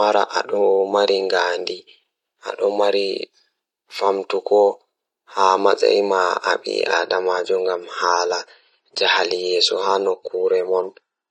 waawde njangol e hoore teddungal ngal. njangol e rewɓe ngal, sabu waawde jokkondirde fiyaangu kadi waawde njangol ngal e rewɓe